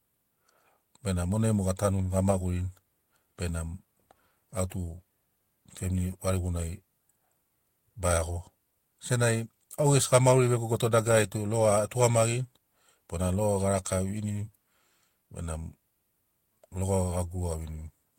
monai mo ga tanuni ga magurini benamo au tu femili varigunai ba iago senagi au ges ga maguri vegogoto dagarari tu logo a tugamarini bona logo gar aka vevinini benamo logo ga guruga vevinini